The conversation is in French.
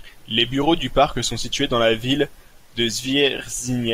Les bureaux du parc sont situés dans la ville de Zwierzyniec,